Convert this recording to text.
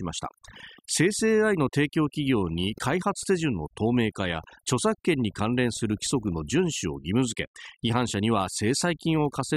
ました生成 AI の提供企業に開発手順の透明化や著作権に関連する規則の遵守を義務付け違反者には制裁金を課せ